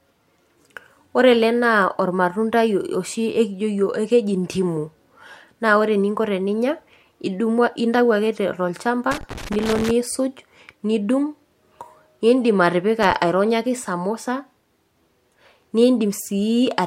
Orele naa olmatundai oshi ekijo yiok, ekeji ndimu. Naa ore eninko teninya idumu intau ake tolchamba nilo niisuj nidung' nindim atipika aironyaki samosa nindim sii